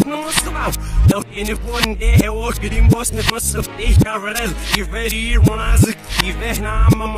Москва Дал я не понял, где я окрем Босс не посыл, эй, каррел И вери, ирмоназык И вехна,